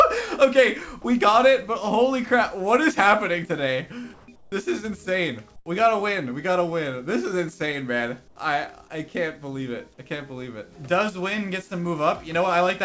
okay, we got it, but holy crap, what is happening today? This is insane. We gotta win. We gotta win. This is insane, man. I I can't believe it. I can't believe it. Does win gets to move up. You know what? I like